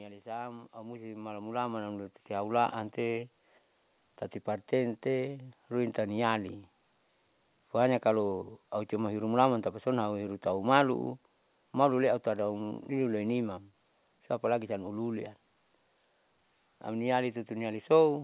hulanialesaam aumusi malamulaman aureteteaulaante tati partente ruin taniali po hanya kalo au cuma hirumulaman tapa son au hiru tau malu malule autada auleunima apa lagi siam huliulia auniali tutu nialisou